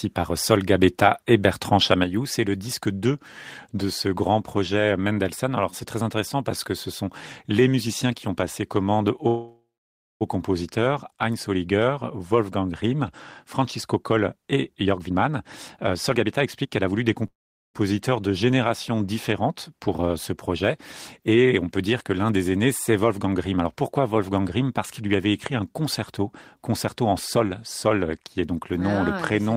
par Sol Gabetta et Bertrand Chamaillou. C'est le disque 2 de ce grand projet Mendelssohn. Alors c'est très intéressant parce que ce sont les musiciens qui ont passé commande aux compositeurs, Heinz Holliger, Wolfgang Grimm, Francisco Coll et Jörg Winman. Euh, Gabetta explique qu'elle a voulu des compositeurs de générations différentes pour euh, ce projet. Et on peut dire que l'un des aînés, c'est Wolfgang Grimm. Alors pourquoi Wolfgang Grimm Parce qu'il lui avait écrit un concerto, concerto en sol, sol qui est donc le nom, ah, le prénom. Musicienne. Et elle